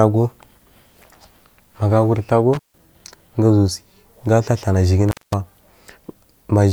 tagu ko maga a guri tagu maga agus tagu gasowa si tata ta suigina akwa ma